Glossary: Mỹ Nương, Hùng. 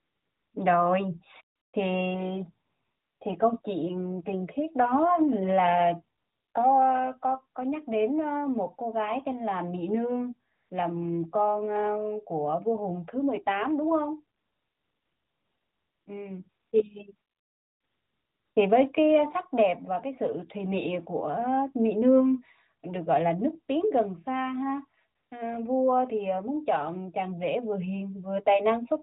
Rồi thì thì câu chuyện truyền thuyết đó là có có có nhắc đến ờ, một cô gái tên là Mỹ Nương là con ờ, của vua Hùng thứ mười tám đúng không? Ừ. Thì Thì với cái sắc đẹp và cái sự thùy mị của Mỹ Nương được gọi là nước tiếng gần xa ha. À, vua thì à, muốn chọn chàng rể vừa hiền vừa tài năng xuất